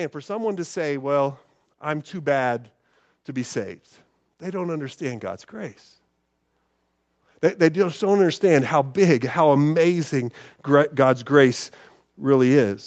for someone to say, well, I'm too bad to be saved, they don't understand God's grace. They, they just don't understand how big, how amazing God's grace really is.